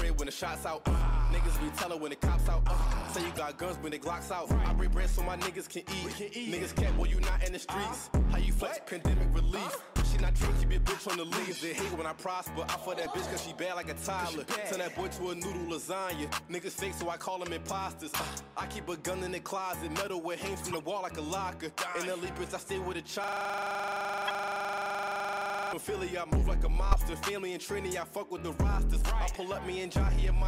crib when the shots out. Uh. Niggas be telling when the cops out. Uh. Say you got guns when the Glocks out. I bring bread so my niggas can eat. eat. Niggas can't, well you not in the streets. Uh-huh. How you flex pandemic relief? Uh-huh. I drink, keep your bitch on the leaves. They hate when I prosper. I fuck that bitch cause she bad like a toddler. Turn that boy to a noodle lasagna. Niggas fake, so I call them imposters. I keep a gun in the closet, metal where hangs from the wall like a locker. In the Libras, I stay with a chopper. from Philly, I move like a mobster. Family and trinity, I fuck with the rosters. I pull up me and Jahi a